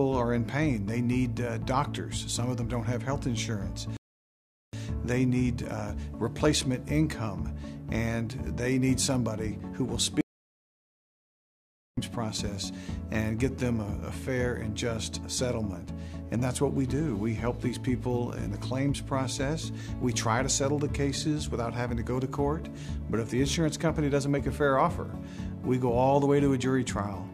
are in pain. They need uh, doctors. Some of them don't have health insurance. They need uh, replacement income and they need somebody who will speak process and get them a, a, fair and just settlement. And that's what we do. We help these people in the claims process. We try to settle the cases without having to go to court. But if the insurance company doesn't make a fair offer, we go all the way to a jury trial